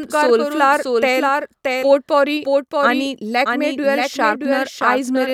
उपकार करून सोलफ्लॉवर तेल पोटपौरी आनी लॅक्मे ड्युअल शार्पनर